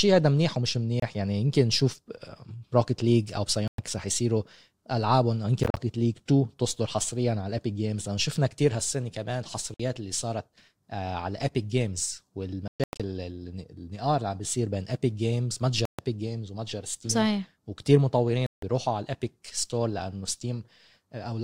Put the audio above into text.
هذا منيح ومش منيح يعني يمكن نشوف روكت آه، ليج او بسايونكس رح يصيروا العابهم يمكن روكت ليج 2 تصدر حصريا على الابيك جيمز لانه شفنا كتير هالسنه كمان الحصريات اللي صارت آه، على ايبك جيمز والمشاكل النقار اللي عم بيصير بين ايبك جيمز متجر ايبك جيمز ومتجر ستيم صحيح وكثير مطورين بيروحوا على الايبك ستور لانه ستيم آه، او